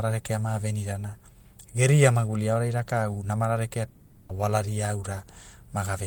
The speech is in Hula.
rekea ma venirana, geria maguli aurai rakau namara rekea walaria aura, maga